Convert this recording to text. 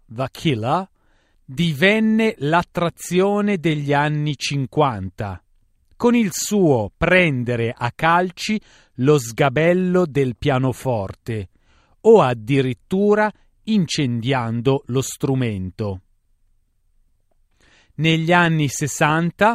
The Killer, divenne l'attrazione degli anni 50, con il suo prendere a calci lo sgabello del pianoforte o addirittura incendiando lo strumento. Negli anni 60